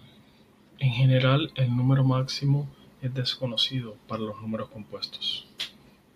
En general el número máximo es desconocido para los números compuestos.